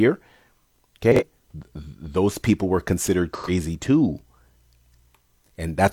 year. Okay. those people were considered crazy too. And that's